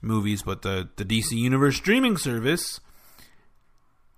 movies, but the, the DC universe streaming service